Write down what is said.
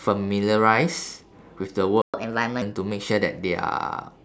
familiarised with the work environment to make sure that they are